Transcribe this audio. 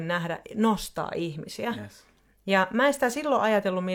nähdä, nostaa ihmisiä. Yes. Ja mä en sitä silloin ajatellut